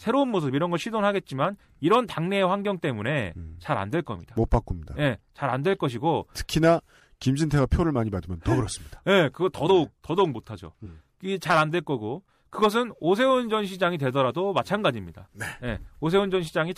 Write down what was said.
새로운 모습 이런 걸 시도는 하겠지만 이런 당내의 환경 때문에 음. 잘안 될 겁니다. 못 바꿉니다. 예, 네, 잘안 될 것이고 특히나 김진태가 표를 많이 받으면 더 그렇습니다. 예, 네, 그거 더더욱 더더욱 못하죠. 음. 이게 잘 안 될 거고 그것은 오세훈 전 시장이 되더라도 마찬가지입니다. 네. 네. 오세훈 전 시장이